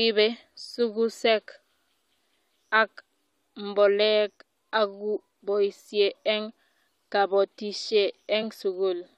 kuibe sukusek ak mboleek akuboisie eng' kabotisie eng' sukul